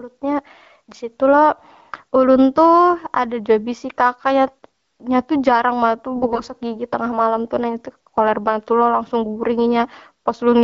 mulutnya? Abis itu lo, ulun tu ada jua beisi kaka nya tu jarang banar begosok gigi tengah malam tu nah, nya tu koler banar. Langsung guring inya. Pas ulun